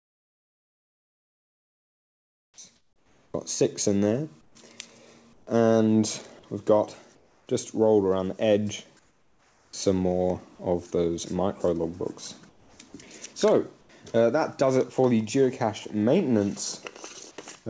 a little baggie of uh, nano logbooks. Got six in there. And we've got just rolled around the edge some more of those micro logbooks. So uh, that does it for the geocache maintenance